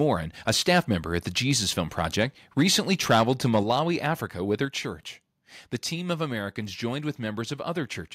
Morin, a staff member at the Jesus Film Project, recently traveled to Malawi, Africa with her church. The team of Americans joined with members of other churches